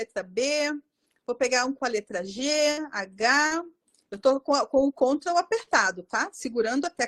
letra B, vou pegar um com a letra G, H. Eu estou com, com, o Ctrl apertado, tá? Segurando a tecla